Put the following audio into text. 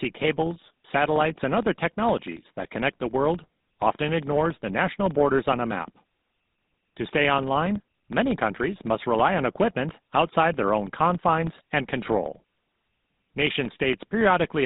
cables, satellites, and other technologies that connect the world often ignores the national borders on a map. To stay online, many countries must rely on equipment outside their own confines and control. Nation states periodically